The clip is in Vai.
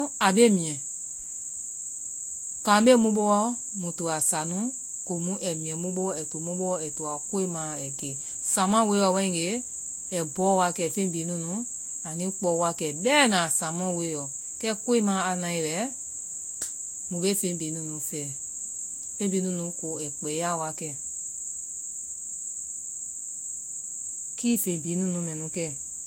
a bee miyɛ. kan bee mu booɔ muito a sa nu koma ai to miyɛ mu booɔ, ai to mu booɔ ai toalɔ koimaa ai ke, samaoe lɔ waigee ai bɔwu wa kɛ feŋ bihi nunu, anui kpɔwa kɛ bɛɛna, samawoe ɔ, kɛ koimaa a nae wɛ, mu bee fen, bihi nunu fɛɛ. feŋ bibi nunu mɛ nu kɛ,